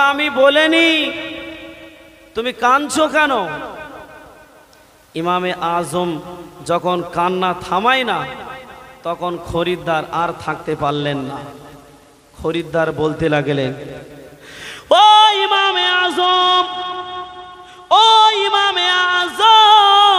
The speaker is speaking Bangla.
আমি বলেনি তুমি কাঁদছ কেন ইমামে আজম যখন কান্না থামাই না তখন খরিদ্দার আর থাকতে পারলেন না খরিদ্দার বলতে লাগলেন ও ইমামে আজম ও ইমামে আজম